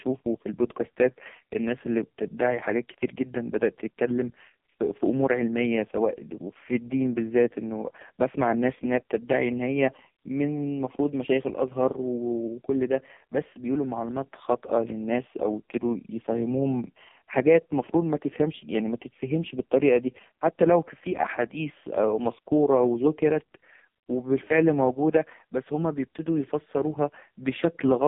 بنشوفه في البودكاستات الناس اللي بتدعي حاجات كتير جدا بدأت تتكلم في, في أمور علمية سواء وفي الدين بالذات إنه بسمع الناس إنها بتدعي إن هي من المفروض مشايخ الأزهر و- وكل ده بس بيقولوا معلومات خاطئة للناس أو ابتدوا يفهموهم حاجات مفروض ما تفهمش يعني ما تتفهمش بالطريقة دي حتى لو في أحاديث آه، مذكورة وذكرت وبالفعل موجودة بس هما بيبتدوا يفسروها بشكل